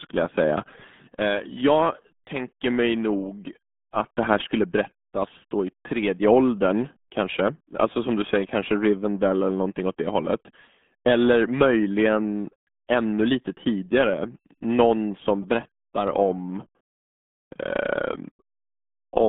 skulle jag säga. Eh, jag tänker mig nog att det här skulle berättas då i tredje åldern, kanske. Alltså som du säger, kanske Rivendell eller någonting åt det hållet. Eller möjligen ännu lite tidigare, någon som berättar om eh,